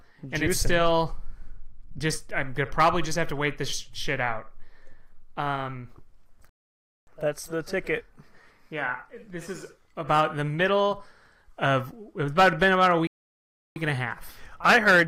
and it's still just I'm gonna probably just have to wait this shit out. Um, that's the ticket. Yeah, this is about the middle of it's about been about a week and a half. I heard